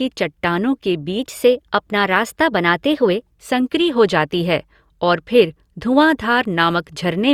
की चट्टानों के बीच से अपना रास्ता बनाते हुए, संकरी हो जाती है और फिर धुआँधार नामक झरने